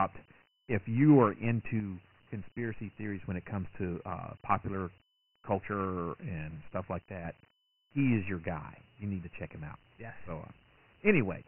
If you are into conspiracy theories when it comes to uh, popular culture and stuff like that, he is your guy. You need to check him out. Yes. So uh, anyway,